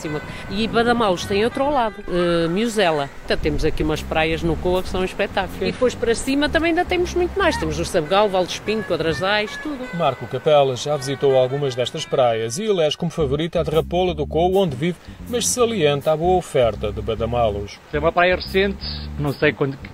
uma E Badamalos tem outro lado, uh, eh, Miuzela. Então temos aqui umas praias no Coa que são um espetáculos. E depois para cima também ainda temos muito mais. Temos o Sabugal, Val de Espinho, Quadrasais, tudo. Marco Capela já visitou algumas destas praias e elege como favorita a Rapola do Coa, onde vive, mas salienta a boa oferta de Badamalos. É uma praia recente, não sei quantos